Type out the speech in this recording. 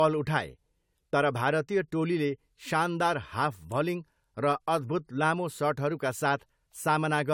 बल उठाए, तर भारतीय टोलीले शानदार हाफ भलिङ्ग र अद्भुत लामो सटहरूका साथ सामना